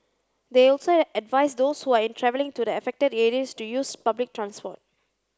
they also advised those who are travelling to the affected areas to use public transport